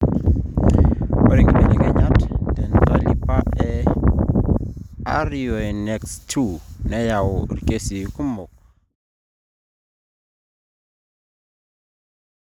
ore inkibelekenyat tentalipa e RUNX2 nayau irkesii kumok lecleidocranial dysplasia.